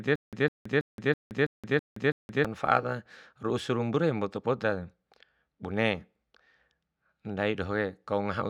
edere manfaat na ru'u sarumbure mboto poda. Bune, ndai ndohoke kau ngaha